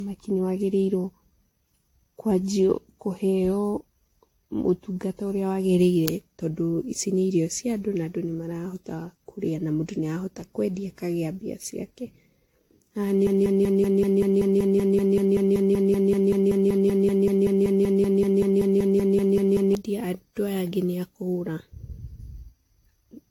thamaki nĩ wagĩrĩirwo kwanjio kũheo ũtungata ũria wagĩrĩire tondũ ici nĩ irio cia andũ na andũ nĩmarahota kũrĩa na mũndũ nĩ arahota kwendia akagĩa mbia ciake. Haha ni mwendia. Andũ aya angĩ nĩ a kũgũra